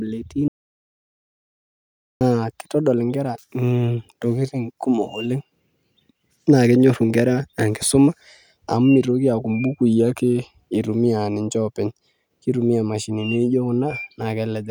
tbaleti naa kitodol nkera ntokitin kumok oleng' naa kenyorru nkera enkisuma amu mitoki aaku mbukui ake itumiaa aa ninche ake oopeny, kitumia imashinini nijio kuna naa kisaidia